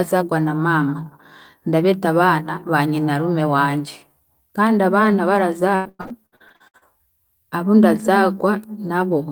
orazaagwa na maama, ndabeeta abaana ba nyinarume wangye kandi abaana barazaagwa, abu ndazaagwa nabo,